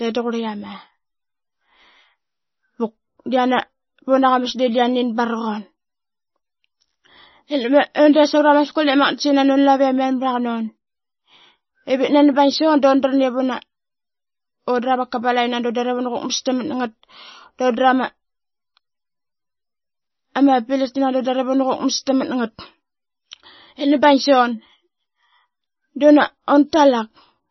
de da qurli yama vuk de yana, punaqamas da yanarin baraqun. Nin baraqut ngi adrlam i de be undit savra ma skul de magat da saqi nani una laviam yan mraqan un, ive nani bain sun dun dran ivun dra ma kabalaqina dun det ip una qukmastam matngat. Dun drama pilitina dun diit ivun na qukmastam matngat. I nani bain sun duna untalak.